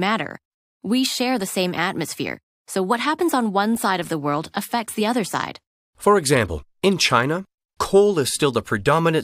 matter. We share the same atmosphere, so what happens on one side of the world affects the other side. For example, in China, coal is still the predominant